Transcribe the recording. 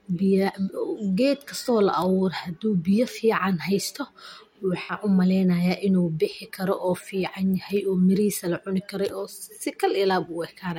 ,ged fican oo la aburo waxan u maleynaya hadu biyo fican heysto inu bixi karo u fican yahay oo mirihisa lacuni karo oo si kal iyo lab u ekanayo